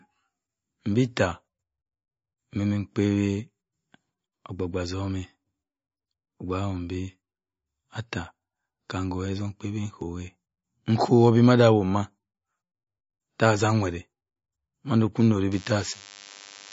m'di itte m'benbi nkawi okpa kpa otzum a obak kam bi atta kam otzum kpawi ke kowa nkowa bi mada ahowa ma tta azam enwetha. Mande ki nrori bi asi